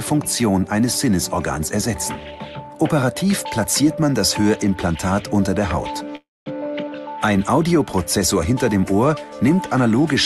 Funktion eines Sinnesorgans ersetzen. Operativ platziert man das Hörimplantat unter der Haut. Ein Audioprozessor hinter dem Ohr nimmt analoge